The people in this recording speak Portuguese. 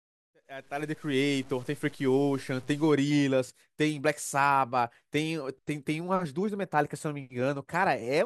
tem ali é, Tyler, The Creator, tem Freak Ocean, tem Gorillaz, tem Black Sabbath, tem, tem, tem umas duas do Metallica, se eu não me engano. Cara, é